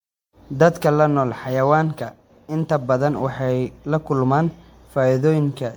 Dadka la nool xayawaanka inta badan waxay la kulmaan faa'iidooyinka